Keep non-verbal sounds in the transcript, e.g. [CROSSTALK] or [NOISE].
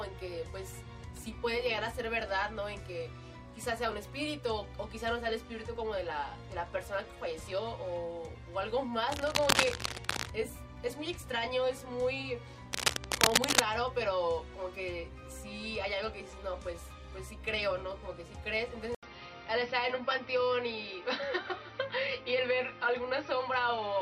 en que pues sí puede llegar a ser verdad, ¿no? En que quizás sea un espíritu o, quizás no sea el espíritu como de la, persona que falleció o, algo más, ¿no? Como que es, muy extraño, es muy como muy raro, pero como que sí hay algo que dices, no, pues, pues sí creo, ¿no? Como que sí crees. Entonces al estar en un panteón y, [LAUGHS] y el ver alguna sombra o